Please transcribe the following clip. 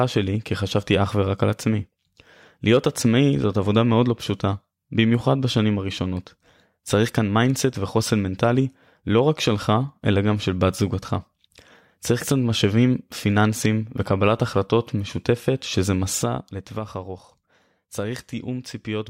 שלי כי חשבתי אך ורק על עצמי. להיות עצמאי זאת עבודה מאוד לא פשוטה, במיוחד בשנים הראשונות. צריך כאן מיינדסט וחוסן מנטלי, לא רק שלך, אלא גם של בת זוגתך. צריך קצת משאבים פיננסים וקבלת החלטות משותפת שזה מסע לטווח ארוך. צריך תיאום ציפיות